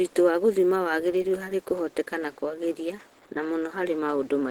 ũritũ wa gũthima wagĩrĩru harĩ kuĩhoteka na kũagĩria, na mũno harĩ maũndũ